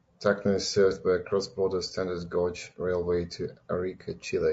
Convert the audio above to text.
Tacna is served by a cross-border standard gauge railway to Arica, Chile.